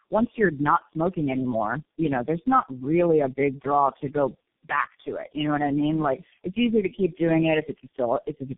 once you're not smoking anymore you know there's not really a big draw to go back to it. You know what I mean? Mm-hmm. Like it's easy to keep doing it if it's still it's if it's